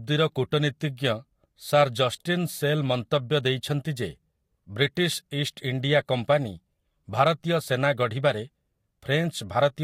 କୂଟନୀତିଜ୍ଞ sir Justin Sheil ମନ୍ତବ୍ୟ ଦେଇଛନ୍ତି ଯେ ବ୍ରିଟିଶ୍ ଇଷ୍ଟ ଇଣ୍ଡିଆ କମ୍ପାନୀ ଭାରତୀୟ ସେନା ଗଢ଼ିବାରେ ଫ୍ରେଞ୍ଚ ଭାରତୀୟ